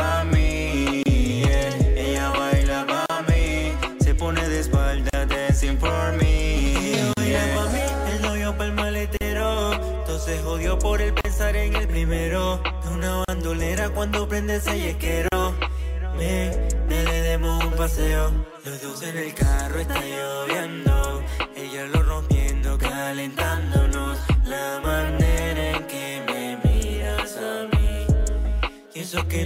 se jodió por el pensar en el primero. De una bandolera cuando prende el yesquero. Me, me le demos un paseo. Los dos en el carro está lloviendo. Ella lo rompiendo, calentándonos. La manera en que me miras a mí. Y eso que